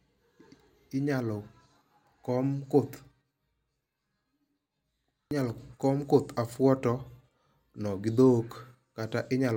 inyalo kom koth, inyalo kom koth afuoto no gi dhok, kata inyalo